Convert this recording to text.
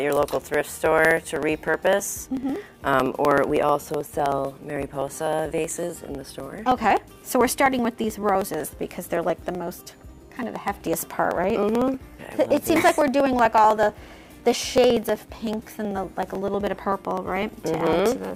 your local thrift store to repurpose. Mm -hmm. um, or we also sell Mariposa vases in the store. Okay, so we're starting with these roses because they're like the most, kind of the heftiest part, right? Mm-hmm. it seems like we're doing like all the, the shades of pinks and the like a little bit of purple, right? To mm -hmm. add mm-hmm. to this.